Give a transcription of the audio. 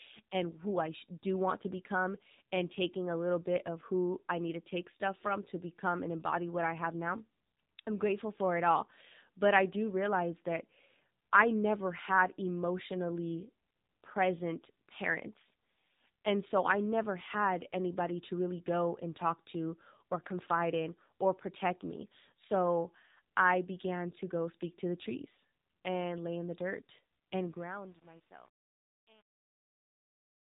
and who I do want to become, and taking a little bit of who I need to take stuff from to become and embody what I have now. I'm grateful for it all. But I do realize that I never had emotionally present parents. And so I never had anybody to really go and talk to or confide in or protect me. So I began to go speak to the trees and lay in the dirt and ground myself. And, you know,